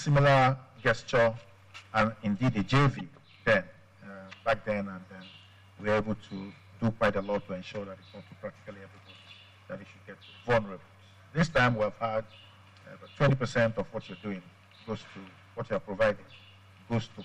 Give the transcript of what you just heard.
similar gesture and indeed a JV then, uh, back then, and then we were able to do quite a lot to ensure that it's not to practically everybody that it should get vulnerable. This time we have had uh, 20% of what you're doing goes to what you're providing goes to